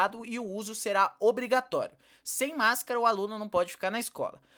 e o uso será obrigatório. Sem máscara, o aluno não pode ficar na escola.